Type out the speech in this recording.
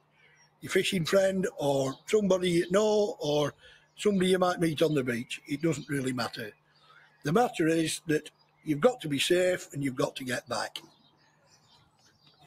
your fishing friend or somebody you know or somebody you might meet on the beach. It doesn't really matter. The matter is that you've got to be safe and you've got to get back.